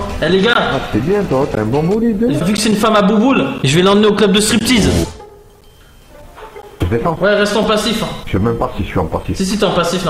Eh les gars Ah t'es bien toi, t'as un bon boulot Vu que c'est une femme à bouboule, je vais l'emmener au club de striptease. Ouais, reste en passif. Hein. Je sais même pas si je suis en passif. Si, si, t'es en passif, là